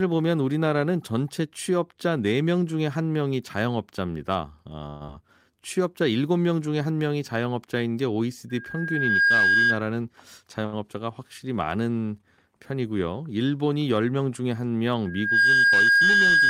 보면 우리나라는 전체 취업자 4명 중에 1명이 자영업자입니다. 아, 취업자 7명 중에 1명이 자영업자인 게 OECD 평균이니까 우리나라는 자영업자가 확실히 많은 편이고요. 일본이 10명 중에 1명, 미국은 거의 20명 중에